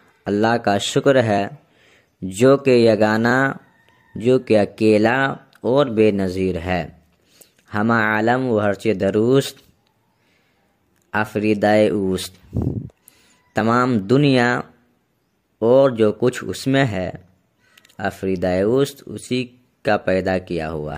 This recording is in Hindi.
अल्लाह का शुक्र है जो कि यगाना जो कि अकेला और बेनज़ीर है हम आलम व हरच दरुस्त आफरीदाए उस्त तमाम दुनिया और जो कुछ उसमें है आफरीदाए उस्त उसी का पैदा किया हुआ